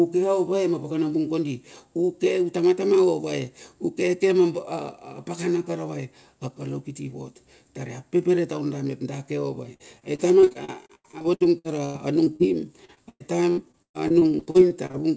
Uke ovae ma pakana bung kondi? Uke o utamatatma ovae? Uke ke ma mapakana karavae? Akalou kiti vot, tar ia peperere taur da mep dake ovae? Ataem avatung tar anung tim a taem anung poin tara vung